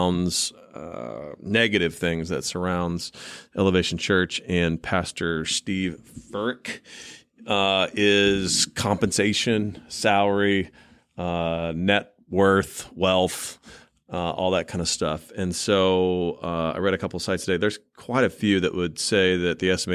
uh, negative things that surrounds Elevation Church and Pastor Steve Furtick uh, is compensation, salary, uh, net worth, wealth. Uh, all that kind of stuff. And so uh, I read a couple of sites today. There's quite a few that would say that the estimated